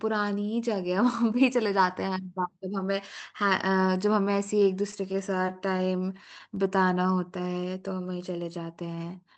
पुरानी ही जगह है वहां भी चले जाते हैं हर बार जब हमें है, अ, जब हमें ऐसे ही एक दूसरे के साथ टाइम बिताना होता है तो हम वहीं चले जाते हैं